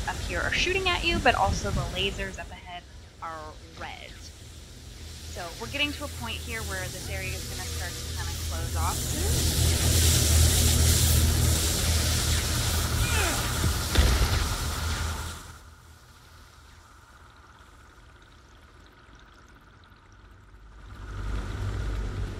up here are shooting at you, but also the lasers up ahead are red. So we're getting to a point here where this area is going to start to kind of close off soon.